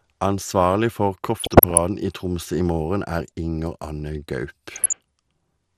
Ansvarlig for kofteparaden i Tromsø i morgen er Inger Anne Gaup.